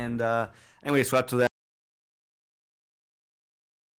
And uh, anyway, swept to that.